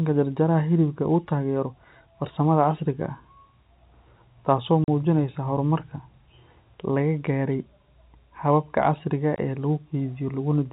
jarjaraha hilibka uu taageero farsamada casriga ah, taasoo muujinaysa horumarka laga gaaray hababka casriga ah ee lagu kaydiyo laguna